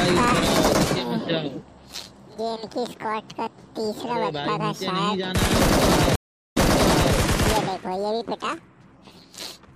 ये ये इनकी का तीसरा बच्चा था शायद ये देखो ये भी पिटा